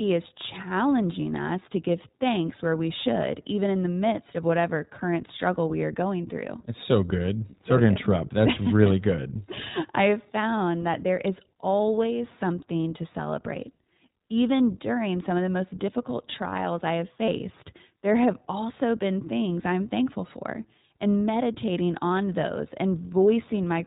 he is challenging us to give thanks where we should, even in the midst of whatever current struggle we are going through. It's so good. Sorry so to interrupt. That's really good. I have found that there is always something to celebrate. Even during some of the most difficult trials I have faced, there have also been things I'm thankful for. And meditating on those and voicing my